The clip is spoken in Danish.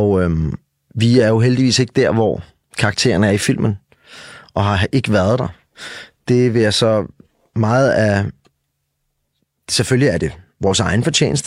Og øhm, vi er jo heldigvis ikke der, hvor karaktererne er i filmen, og har ikke været der. Det vil jeg så meget af... Selvfølgelig er det vores egen fortjeneste,